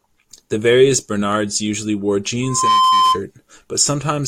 The various Bernards usually wore jeans and a T-shirt, but sometimes